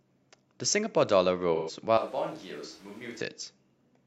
the Singapore dollar rose while bond yields were muted